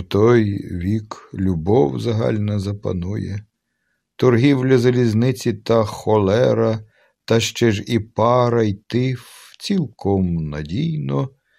той вік любов загальна запанує, торгівля залізниці та холера, та ще ж і пара, й тиф цілком надійно,